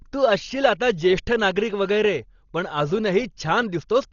तू असशील आता ज्येष्ठ नागरिक वगैरे, पण अजूनही छान दिसतोस